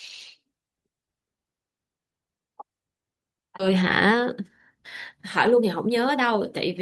tươi hả hỏi luôn thì không nhớ đâu tại